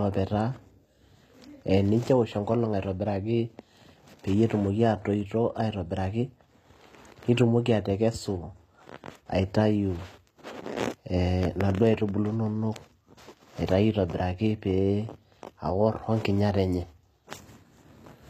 lopetaa ee nincho ewosh enkolong aitobiraki peyie etumoki atoito aitobiraki nitumoki atekesu aitayu ee naduo aitubulu inonok aitayu aitobiraki pee aworr onkinyat enye.